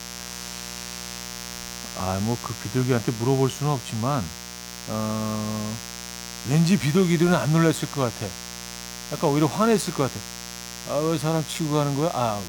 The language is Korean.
아, 뭐그 비둘기한테 물어볼 수는 없지만, 어, 왠지 비둘기들은 안 놀랐을 것 같아. 약간 오히려 화냈을 것 같아. 아, 왜 사람 치고 가는 거야? 아,